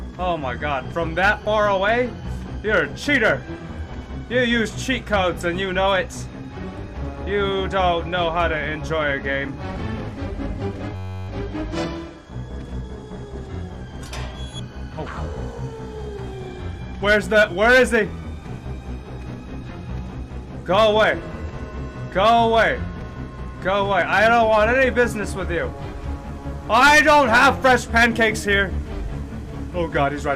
Oh my god, from that far away? You're a cheater! You use cheat codes and you know it! You don't know how to enjoy a game. Oh. Where's the- where is he? Go away. Go away. Go away. I don't want any business with you. I don't have fresh pancakes here. Oh god, he's right